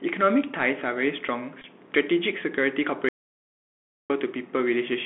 economic ties are very strong strategic security cooperation to people relationship